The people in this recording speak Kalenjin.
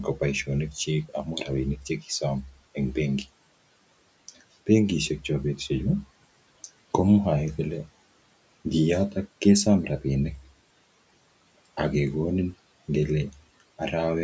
ko boisonik chik amu rabinik che kisom eng benki. Benkishek chebo betusiek chu, komwae kole ngi yotok kesom rabinik, akekokin ngele arawek